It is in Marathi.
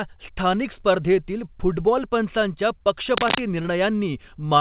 स्थानिक स्पर्धेतील फुटबॉल पंचांच्या पक्षपाती निर्णयांनी